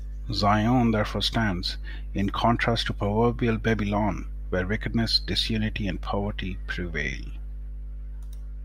Zion therefore stands in contrast to proverbial Babylon, where wickedness, disunity, and poverty prevail.